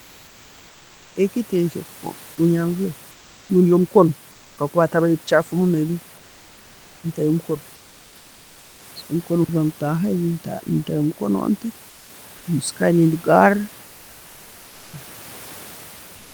Ekiti ekyo kunyanguhira orbundi omukono gukakwata haroho obuchaffu bwingi muno, ntayo omukono, omukono guba gutahayo, nentera omukono nti, mbisiikayo nembigaara.